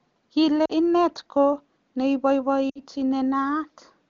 kilen inet ko neiboiboiti ne naat